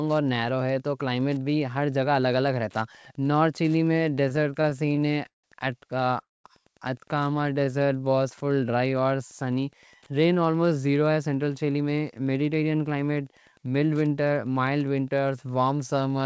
اور نیرو ہے۔ تو کلائمیٹ بھی ہر جگہ الگ الگ رہتا، نارتھ چِلی میں ڈیزرٹ کا سین ہے اٹاکاما ڈیزرٹ بس فل ڈرائی اور سنی، رین آلموسٹ زیرو ہے۔ سنٹرل چِلی میں میڈیٹرینین کلائمیٹ، مائلڈ ونٹر، وارم سمرز